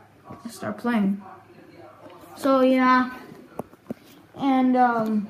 and start playing. So yeah and um,